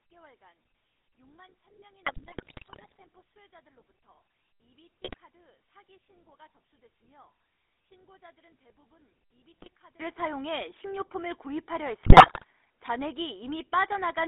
6개월간 6만 1000명이 넘는 푸드스탬프 수혜자들로부터 EBT 카드 사기 신고가 접수됐으며 신고자들은 대부분 EBT 카드를 사용해 식료품을 구입하려 했으나 잔액이 이미 빠져나간